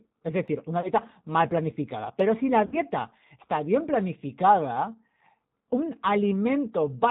es decir, una dieta mal planificada. Pero si la dieta está bien planificada, un alimento